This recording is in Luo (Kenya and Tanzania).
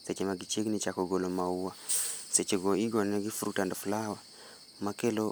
seche ma chiegni chako golo maua. Seche go igo negi fruit and flower, makelo,